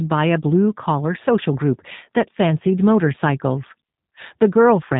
by a blue collar social group that fancied motorcycles. The girlfriend,